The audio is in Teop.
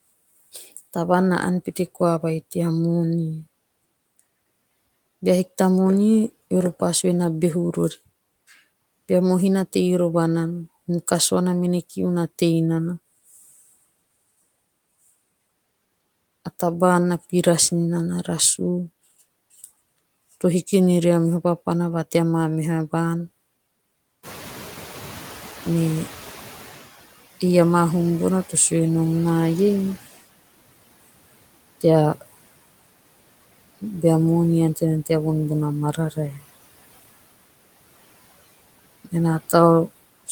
tavaan na ann pete koa vai tea moni. Bea haiku ta moni eori pa sue voen na behu rori. bea mohina tei rova nana. hum kasuana mene kiu na tei nana. a taba ann na piras ninana rasu. to hiki ni ria meha papana va tea maa meha vaan. Me. amaa hum bona to sue nom na iei. tea bea moni ante nana tea von bona mararae. Menaa tau